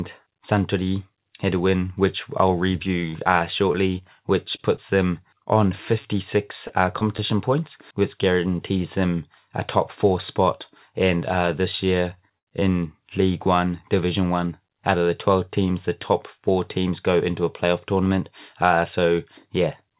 Suntory win, which I'll review uh, shortly, which puts them on 56 uh, competition points, which guarantees them a top four spot. And uh, this year in League One, Division One, out of the 12 teams, the top four teams go into a playoff tournament. Uh, so, yeah,